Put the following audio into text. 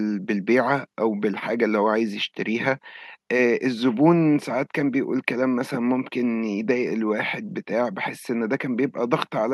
بال- بالبيعة أو بالحاجة اللي هو عايز يشتريها آه، الزبون ساعات كان بيقول كلام مثلا ممكن يضايق الواحد بتاع بحس ان ده كان بيبقى ضغط